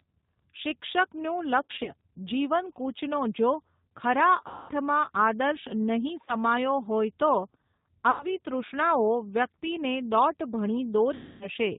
શિક્ષકનું લક્ષ્ય જીવનકૂચ નો જો, ખરા અર્થમાં આદર્શ નહિ સમાયો હોય તો, આવી તૃષ્ણાઓ વ્યક્તિને દોટ ભણી દોરી જશે.